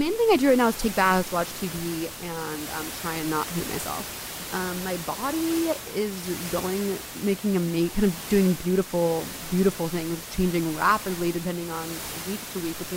main thing I do right now is take baths, watch TV, and um, try and not hate myself. Um, my body is going, making a make, kind of doing beautiful, beautiful things, changing rapidly depending on week to week, which